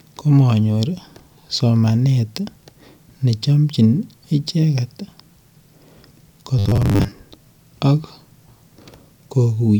komonyor somanet nechomjin icheket kosoman ok kokuyo